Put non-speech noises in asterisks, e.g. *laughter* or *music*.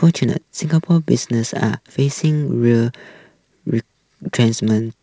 fortunate Singapore businesses are facing real *unintelligible*